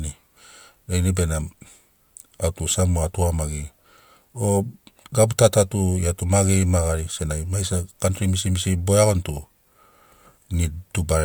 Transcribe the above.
Dainai benamo au tu samoa a tuḡamaḡirini. O gabu ta ta tu ḡia maḡeri maḡari senaḡi maiḡesina kantri misimisiri boiaḡoni tu nid tu barego